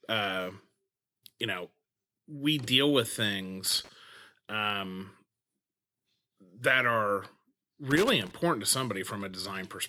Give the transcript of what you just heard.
uh, you know, we deal with things um, that are really important to somebody from a design